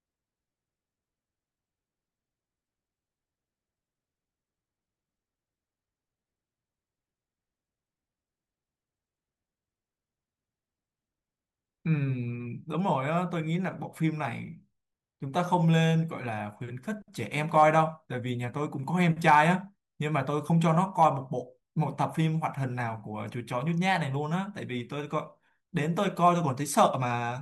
Ừm, đúng rồi á, tôi nghĩ là bộ phim này chúng ta không nên gọi là khuyến khích trẻ em coi đâu tại vì nhà tôi cũng có em trai á nhưng mà tôi không cho nó coi một bộ một tập phim hoạt hình nào của chú chó nhút nhát này luôn á tại vì tôi coi đến tôi coi tôi còn thấy sợ mà